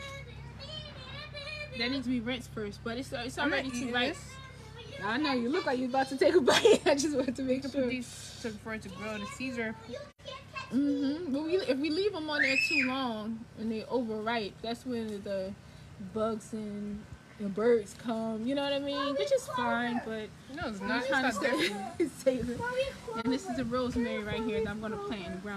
That needs to be rinsed first, but it's it's already too ripe. I know you look like you're about to take a bite. I just wanted to make sure. These for it to grow. The Caesar. Mhm. But we, if we leave them on there too long and they overripe, that's when the bugs and and birds come, you know what I mean? Which is fine, but no, it's not. trying it's not to save it. And this is the rosemary right here that I'm going to plant in the ground